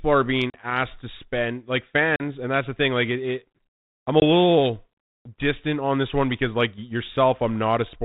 are being asked to spend like fans, and that's the thing. Like it, it I'm a little distant on this one because like yourself, I'm not a